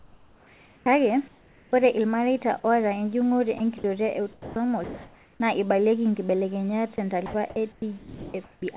Kake, ore ilmareita oata enjung'ore enkitoria eautosomal naa eibalieki nkibelekenyat tentalipa eTGFBI.